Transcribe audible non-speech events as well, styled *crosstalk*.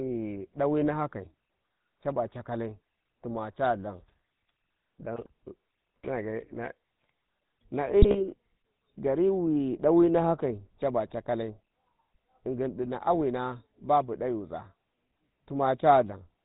dawi naha *noise* kai caba chakalai tuma ca than don *noise* Naai garai wi dawi nahakai chaba chakalai ghingin di na`awina babu tayuza tuma ca